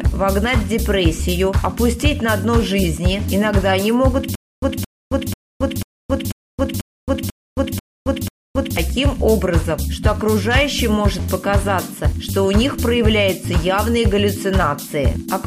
вогнать в депрессию, опустить на дно жизни. Иногда они могут таким образом, образов, что окружающим может показаться, что у них проявляются явные галлюцинации.